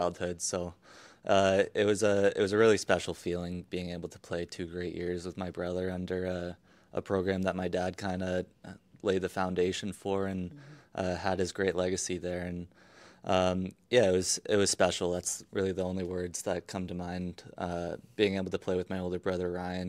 childhood. So, uh, it was a it was a really special feeling being able to play two great years with my brother under a, a program that my dad kind of laid the foundation for and mm-hmm. uh, had his great legacy there and um, yeah, it was it was special. That's really the only words that come to mind. Uh, being able to play with my older brother Ryan,